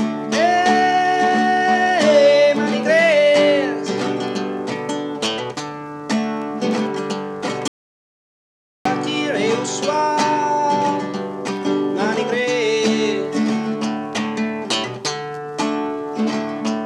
eu soir